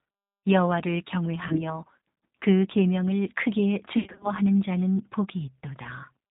여호와를 경외하며 그 계명을 크게 즐거워하는 자는 복이 있도다.